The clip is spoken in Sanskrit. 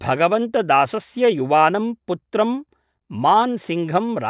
भगवन्त दासस्य युवानं पुत्रं मान् सिङ्घं